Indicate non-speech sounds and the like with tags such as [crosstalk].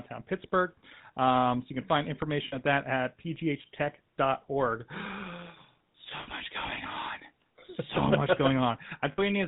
downtown Pittsburgh. Um, so you can find information at that at pghtech.org. [gasps] so much going on so much going on. I'm tweeting as,